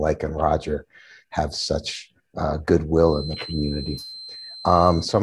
Malika and Roger have such uh, goodwill in the community. Um, so I'm